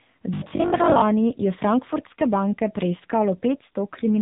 Decembra lani je frankfurtske banke preiskalo petsto